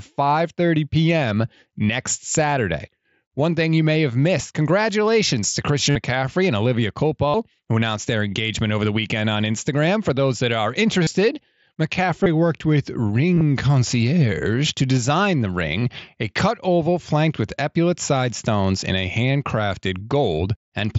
5:30 p.m. next Saturday. One thing you may have missed congratulations to Christian McCaffrey and Olivia Culpo, who announced their engagement over the weekend on Instagram. For those that are interested, McCaffrey worked with Ring Concierge to design the ring, a cut oval flanked with epaulette side stones in a handcrafted gold and